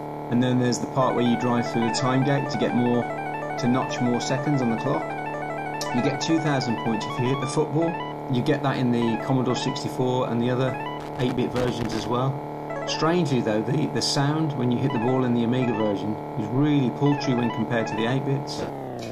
And then there's the part where you drive through the time gate to get more, to notch more seconds on the clock you get 2,000 points if you hit the football. You get that in the Commodore 64 and the other 8-bit versions as well. Strangely though, the, the sound when you hit the ball in the Amiga version is really paltry when compared to the 8-bits.